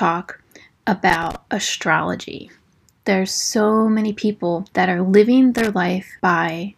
talk about astrology. There's so many people that are living their life by